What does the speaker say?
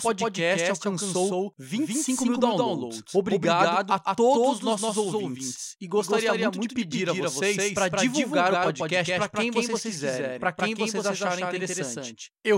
podcast alcançou 25 mil downloads. Obrigado a todos os nossos ouvintes e gostaria muito de pedir a vocês para divulgar o podcast para quem vocês quiserem, para quem vocês acharem interessante